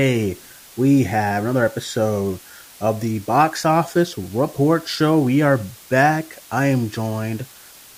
today we have another episode of the Box Office Report Show. We are back. I am joined